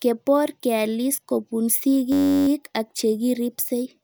Kepor kealis kopun sig'ik ak che ripsei